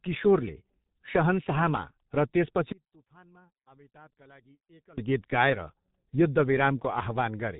किशोरले शहनशाहमा र त्यसपछि तुफानमा अमिताभका लागि एकल गीत गाएर युद्धविरामको आह्वान गरे।